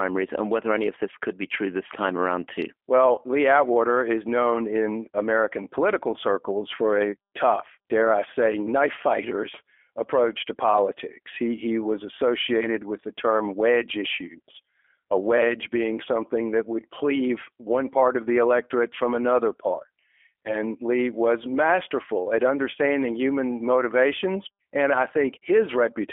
primaries, and whether any of this could be true this time around, too. Well, Lee Atwater is known in American political circles for a tough, dare I say, knife fighters approach to politics. He, he was associated with the term wedge issues, a wedge being something that would cleave one part of the electorate from another part. And Lee was masterful at understanding human motivations and I think his